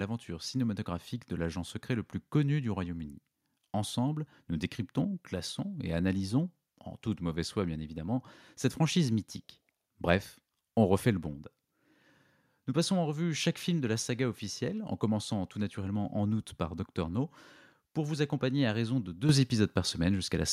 l'aventure cinématographique de l'agent secret le plus connu du Royaume-Uni. Ensemble, nous décryptons, classons et analysons, en toute mauvaise foi bien évidemment, cette franchise mythique. Bref, on refait le Bond. Nous passons en revue chaque film de la saga officielle, en commençant tout naturellement en août par Dr No, pour vous accompagner à raison de deux épisodes par semaine jusqu'à la